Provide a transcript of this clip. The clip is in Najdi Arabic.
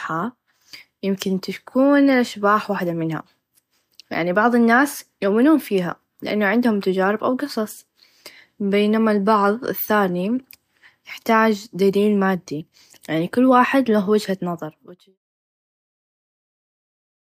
يمكن تكون الأشباح واحده منها يعني بعض الناس يؤمنون فيها لإن عندهم تچارب أو قصص بينما البعظ الثاني يحتاچ دليل مادي يعني كل واحد له وچه نظر و تچاربه إلي تشكل إعتقاداته.